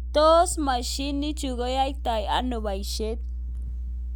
Tos mashinishe chu koyaitoi ano boishet?